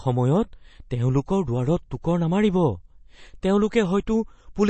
সময়ত তেওঁলোকৰ দুৱাৰত টোকৰ নামাৰিব। তেওঁলোকে হয়তো